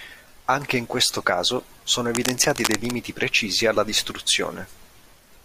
Anche in questo caso sono evidenziati dei limiti precisi alla distruzione.